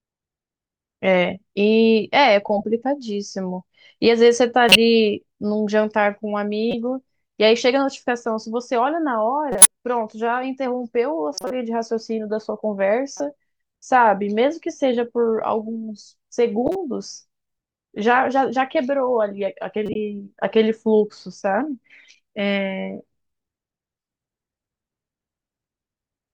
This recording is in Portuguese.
é, e é, é complicadíssimo. E às vezes você tá ali num jantar com um amigo, e aí chega a notificação. Se você olha na hora, pronto, já interrompeu a sua linha de raciocínio da sua conversa, sabe? Mesmo que seja por alguns segundos, já, já, já quebrou ali aquele, aquele fluxo, sabe? É,